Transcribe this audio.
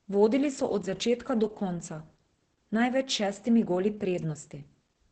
Vodili so od začetka do konca, največ s šestimi goli prednosti.